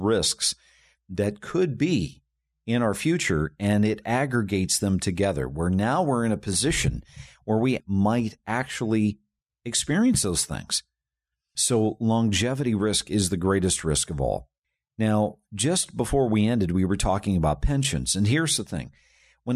risks that could be in our future and it aggregates them together where now we're in a position where we might actually experience those things. So longevity risk is the greatest risk of all. Now, just before we ended, we were talking about pensions. And here's the thing when